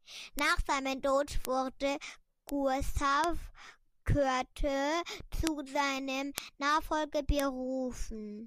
Nach seinem Tod wurde Gustav Körte zu seinem Nachfolger berufen.